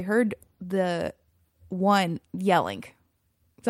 heard the one yelling. It's